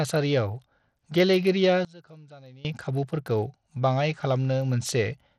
थासारियाव, गेलेगिरिया जोखोम जानायनि खाबुफोरखौ बाङाय खालामनो मोनसे